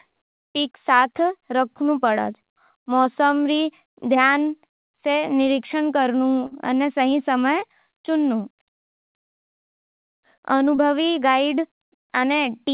पिक साथ राखूं। मौसम रो ध्यान सै निरीक्षण करूं अने सही समय चुनूं। अनुभवी गाइड अने